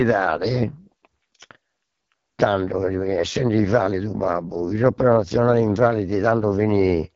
tando daghi essend'invalidu babbu, s'opera nazionale invalidi tando fini